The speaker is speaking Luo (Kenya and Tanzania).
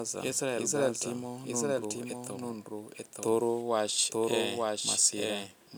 Israel-Gaza: Israel timo nonro e thoro wach e